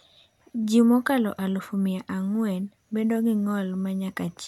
Ji mokalo aluf mia ang'wen bedo gi ng'ol ma nyaka